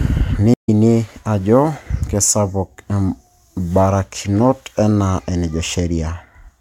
Neimie ajo kesuj imbarakinot enaa enejo sheria